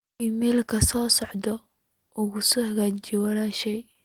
iimaylkan soo socda ku soo hagaaji walaashay